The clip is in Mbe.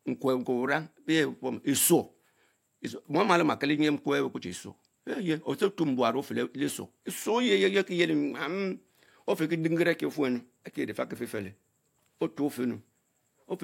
nkewe, nike wmng yeh pomn eshuar, oma maa omakela myin eyi be kuochie estuor, eyeh otuob tuob imbuarie ofch leeshur otuo Kidenkivic ekie ofreu akic wiki faki efele otuo fenu, Oferta